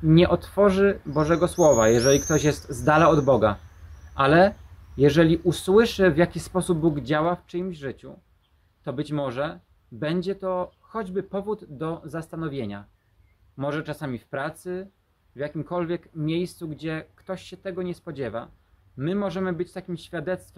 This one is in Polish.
nie otworzy Bożego Słowa, jeżeli ktoś jest z dala od Boga, ale jeżeli usłyszy, w jaki sposób Bóg działa w czyimś życiu, to być może będzie to choćby powód do zastanowienia, może czasami w pracy, w jakimkolwiek miejscu, gdzie ktoś się tego nie spodziewa. My możemy być takim świadectwem